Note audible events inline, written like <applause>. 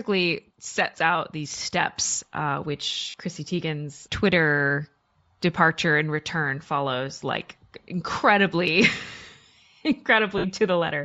perfectly sets out these steps, uh, which Chrissy Teigen's Twitter departure and return follows like incredibly, <laughs> incredibly to the letter.